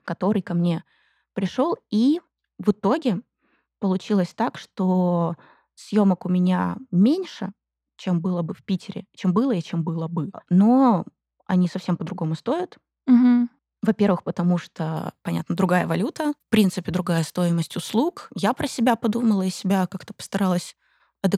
который ко мне пришел. И в итоге получилось так, что съемок у меня меньше, чем было бы в Питере, чем было и чем было бы. Но они совсем по-другому стоят. Угу. Во-первых, потому что, понятно, другая валюта, в принципе, другая стоимость услуг. Я про себя подумала и себя как-то постаралась